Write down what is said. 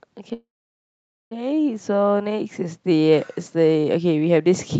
okay so next is the is the okay we have this